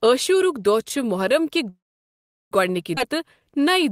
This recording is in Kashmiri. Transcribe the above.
عاشورہُک دۄہ چھُ محرم کہِ گۄڈٕنِکہِ پتہٕ نَیہِ